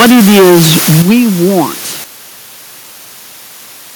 it is we want